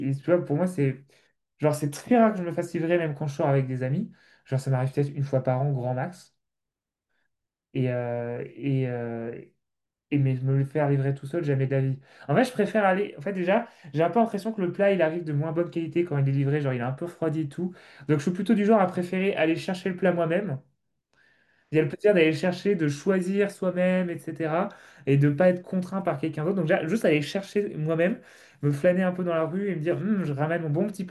et tu vois, pour moi, c'est genre c'est très rare que je me fasse livrer, même quand je sors avec des amis. Genre, ça m'arrive peut-être une fois par an, grand max. Et, euh, et, euh, et mais me le faire livrer tout seul, jamais d'avis. En fait, je préfère aller. En fait, déjà, j'ai un peu l'impression que le plat, il arrive de moins bonne qualité quand il est livré. Genre, il est un peu refroidi et tout. Donc, je suis plutôt du genre à préférer aller chercher le plat moi-même il y a le plaisir d'aller chercher, de choisir soi-même, etc. Et de ne pas être contraint par quelqu'un d'autre. Donc, j'a- juste aller chercher moi-même, me flâner un peu dans la rue et me dire, Hum, je ramène mon bon petit